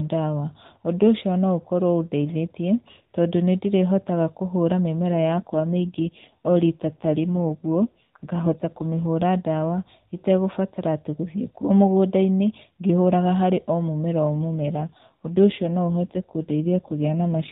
ndawa. Ũndũ ũcio no ũkorwo ũndeithĩtie, tondũ nĩ ndĩrĩhotaga kũhũra mĩmera yakwa mĩingĩ o rita ta rĩmwe ũguo, ngahota kũmĩhũra ndawa itagũbatara atĩ gũthiĩ kuo mũgũnda-inĩ ngĩhũraga harĩ o mũmera o mũmera. Ũndũ ũcio no ũhote kũndeithia kũgĩa na